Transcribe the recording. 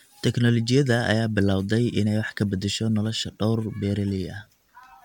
Tiknoolajiyada ayaa bilowday inay wax ka bedesho nolosha dhowr beeraley ah.